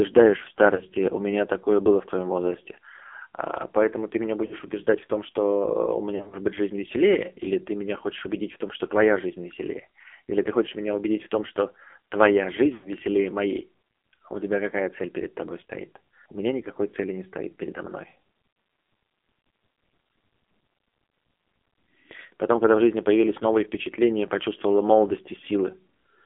убеждаешь в старости. У меня такое было в твоем возрасте. А, поэтому ты меня будешь убеждать в том, что у меня может быть жизнь веселее, или ты меня хочешь убедить в том, что твоя жизнь веселее, или ты хочешь меня убедить в том, что твоя жизнь веселее моей. У тебя какая цель перед тобой стоит? У меня никакой цели не стоит передо мной. Потом, когда в жизни появились новые впечатления, почувствовала молодость и силы.